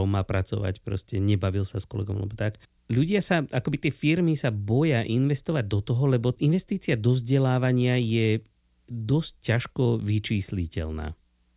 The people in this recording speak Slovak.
má pracovať, proste nebavil sa s kolegom, lebo tak ľudia sa, akoby tie firmy sa boja investovať do toho, lebo investícia do vzdelávania je dosť ťažko vyčísliteľná.